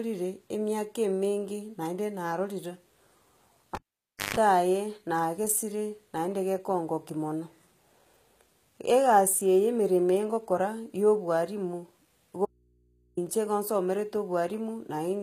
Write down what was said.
emiaka emenge naende narorire aye nagesire naende gekongoki mono. Egasi eye emeremo eye ngokora ya obwalimu inche igo nsomerete obwalimu